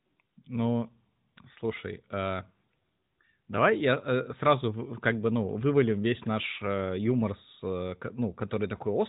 Ну, слушай, а... Давай я э, сразу как бы, ну, вывалим весь наш э, юмор, с, э, ну, который такой